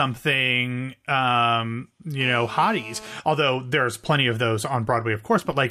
something um you know hotties although there's plenty of those on broadway of course but like